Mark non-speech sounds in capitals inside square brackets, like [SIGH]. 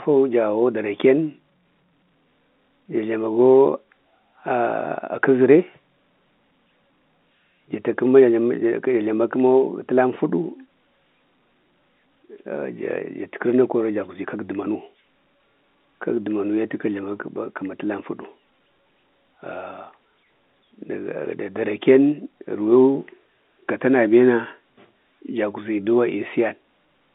jawo daraken ja jlamago, [HESITATION] kəzare. Ja ta kəma ja jlama kəma təlan fudu. Jat kərana koro jagzi kak dəmanu kak dəmamu atəka jlamaga kəma təlan fudu. [HESITATION] daraken arweu kata mabena jagzi siyan bena, jagzi duwaisiyan.